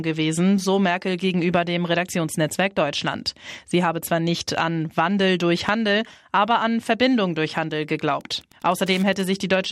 gewesen, so Merkel gegenüber dem Redaktionsnetzwerk Deutschland. Sie habe zwar nicht an Wandel durch Handel, aber an Verbindung durch Handel geglaubt. Außerdem hätte sich die deutsche